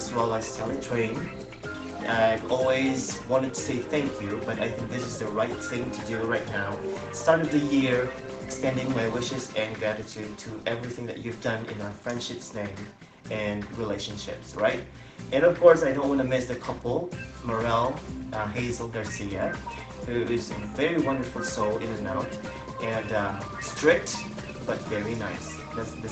as well as Sally Train, I've always wanted to say thank you, but I think this is the right thing to do right now. Start of the year, extending my wishes and gratitude to everything that you've done in our friendship's name and relationships, right? And of course, I don't want to miss the couple, Morel uh, Hazel Garcia, who is a very wonderful soul in and out, and uh, strict but very nice. That's, that's